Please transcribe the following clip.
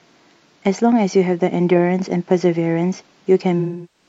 as long as you have the endurance and perseverance you can